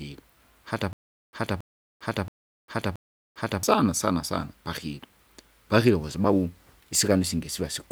hata sana sana sana pakilo. Pakilo kwaababu, isikani isingi siva